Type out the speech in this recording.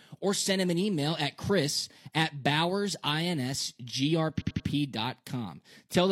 or send him an email at chris at bowersinsgrp.com. Tell